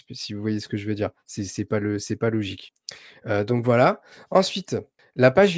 pas si, vous voyez ce que je veux dire. C'est pas, le, pas logique. donc voilà. Ensuite, la page